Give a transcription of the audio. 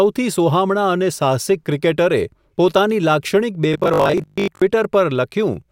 સૌથી સોહામણાં અને સાહસિક ક્રિકેટરે, પોતાની લાક્ષણિક બેપરવાઈથી ટ્વિટર પર લખ્યું